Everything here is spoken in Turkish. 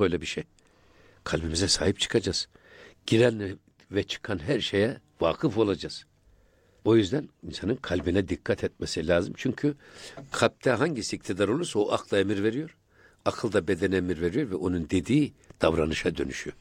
öyle bir şey. Kalbimize sahip çıkacağız. Giren ve çıkan her şeye vakıf olacağız. O yüzden insanın kalbine dikkat etmesi lazım. Çünkü kalpte hangisi iktidar olursa o akla emir veriyor. Akıl da bedene emir veriyor ve onun dediği davranışa dönüşüyor.